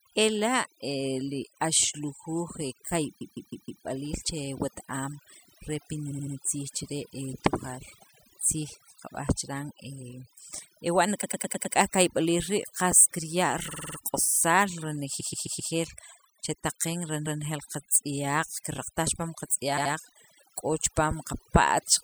ela' li axlujuuj he kayb'aliil che wet- am, re pi nitziij chire' he Tujaal tziij qab'aj chiran, he ewa' nik'yaj kayb'aliil rii', kirya' riq'osal renejeel chetaq qeen, renejeel qatz'yaq, kiraqtaj chipaam li qatz'yaq k'o chipaam qapa't